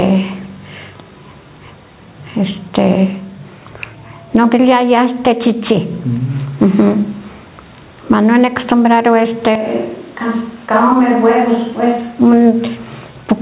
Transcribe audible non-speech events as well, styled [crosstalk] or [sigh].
este non kiliayah este tetzitzi, [hesitation] manon nacostumbrarowa este ka- kaome webos pues,